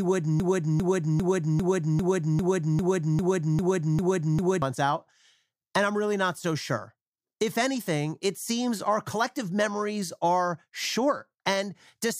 would months out. And I'm really not so sure. If anything, it seems our collective memories are short. And